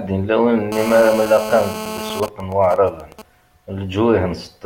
lawan-nni m'ara mmlaqan deg leswaq n Waεraben, leǧwayeh n Sṭif.